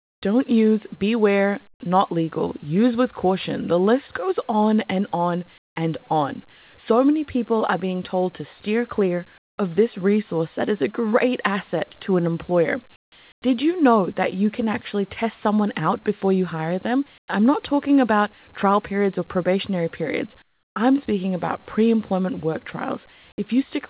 Don't use, beware, not legal, use with caution. The list goes on and on and on. So many people are being told to steer clear of this resource that is a great asset to an employer. Did you know that you can actually test someone out before you hire them? I'm not talking about trial periods or probationary periods. I'm speaking about pre employment work trials. If you stick